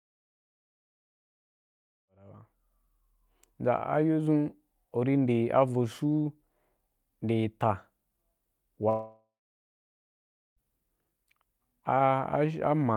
Ko ku ben’a bau ra ba, mbya ayo ɗun u ri nde avo suu nde ta wa a a ama